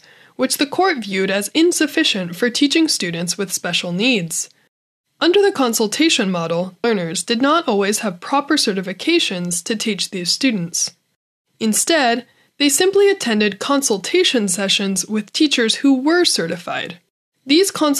which the court viewed as insufficient for teaching students with special needs. Under the consultation model, learners did not always have proper certifications to teach these students. Instead, they simply attended consultation sessions with teachers who were certified. These